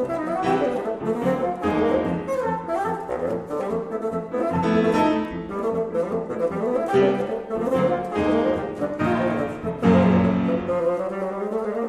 Thank you.